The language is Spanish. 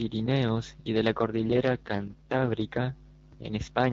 Pirineos y de la Cordillera Cantábrica en España.